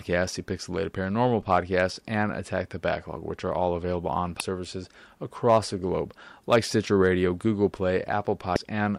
podcast, the Pixelated Paranormal Podcast, and Attack the Backlog, which are all available on services across the globe, like Stitcher Radio, Google Play, Apple Podcasts, and